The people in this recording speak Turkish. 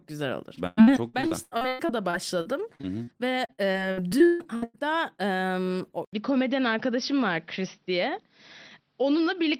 güzel olur. Bence ben, çok güzel. Ben işte Amerika'da başladım hı hı. ve e, dün hatta e, bir komedyen arkadaşım var Chris diye. Onunla birlikte